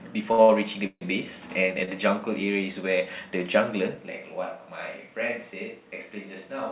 before reaching the base and at the jungle area is where the jungler like what my friend said explain just now is that